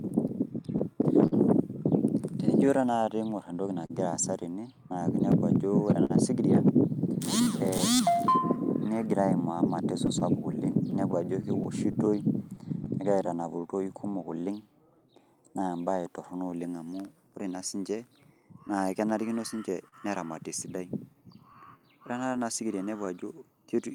Tenijo tanakata aing'or entoki nagira aasa tene, naa kinepu ajo ore enasikiria, negira aimaa mateso sapuk oleng, inepu ajo kewoshitoi, nenap iltoi kumok oleng, naa ebae torrono oleng amu ore naa sinche, na kenarikino sinche neramati esidai. Ore tanakata enasikiria inepu ajo